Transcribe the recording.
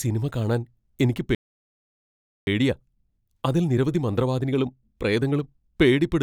Cinema കാണാൻ എനിക്ക് പേടിയാ. അതിൽ നിരവധി മന്ത്രവാദിനികളും പ്രേതങ്ങളും പേടിപ്പെടുത്തുന്ന